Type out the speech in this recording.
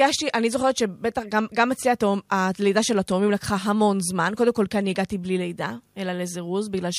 הרגשתי, אני זוכרת שבטח גם, גם אצלי התאום, הלידה של התאומים לקחה המון זמן. קודם כל, כי אני הגעתי בלי לידה, אלא לזירוז, בגלל